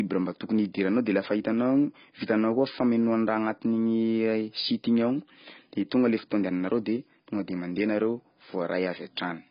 libre mba tokony hidiranao de lafa hitanao igny vitanao koa famenoa any raha agnatin'igny rai- site igny ao de tonga le fotoa andehananareo de tonga de mandeha nareo voaray avy hatrany.